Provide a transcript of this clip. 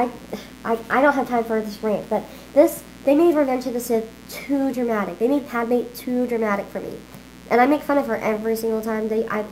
I, I, I don't have time for this rant, but this, they made Revenge of the Sith too dramatic. They made Padme too dramatic for me. And I make fun of her every single time they I,